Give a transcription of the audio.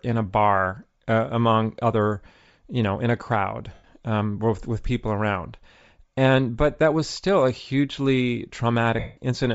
in a bar uh, among other, you know, in a crowd um, with with people around, and but that was still a hugely traumatic incident